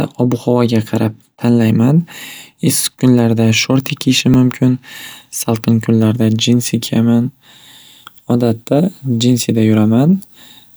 ob-havoga qarab tanlayman issiq kunlarda shorti kiyishim mumkin salqin kunlarda jensi kiyaman odatda jensida yuraman